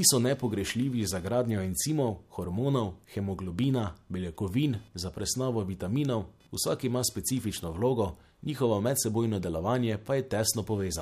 so nepogrešljivi za gradnjo encimov, hormonov, hemoglobina, beljakovin, za presnovo vitaminov, vsak ima specifično vlogo, njihovo medsebojno delovanje pa je tesno povezano.